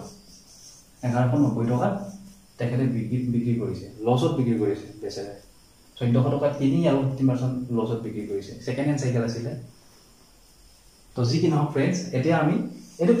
এঘাৰশ নব্বৈ টকাত তেখেতে বিক্ৰী বিক্ৰী কৰিছে লছত বিক্ৰী কৰিছে বেচেৰে চৈধ্যশ টকাত কিনি আৰু ফিফটিন পাৰ্চেণ্ট লছত বিক্ৰী কৰিছে ছেকেণ্ড হেণ্ড চাইকেল আছিলে তো যি কি নহওক ফ্ৰেণ্ডছ এতিয়া আমি এইটো